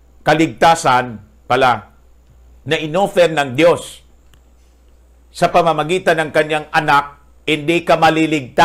kaligtasan pala, na inoffer ng Diyos sa pamamagitan ng kanyang anak, hindi ka maliligtas.